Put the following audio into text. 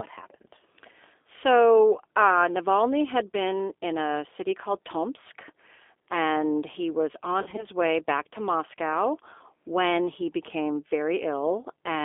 happened. So, uh, Navalny had been in a city called Tomsk, and he was on his way back to Moscow when he became very ill